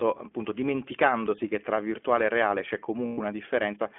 appunto, dimenticandosi che tra virtuale e reale c'è comunque una differenza,